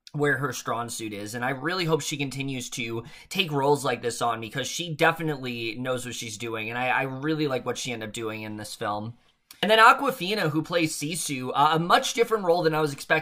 where her strong suit is and i really hope she continues to take roles like this on because she definitely knows what she's doing and i, I really like what she ended up doing in this film and then Awkwafina, who plays Sisu, uh, a much different role than I was expecting.